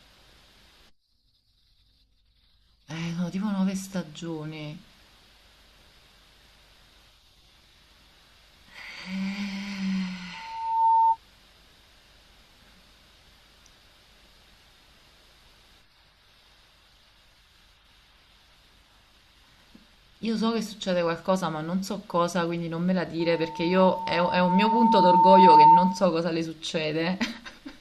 Eh, sono tipo nove stagioni. Io so che succede qualcosa, ma non so cosa, quindi non me la dire perché io è, è un mio punto d'orgoglio che non so cosa le succede.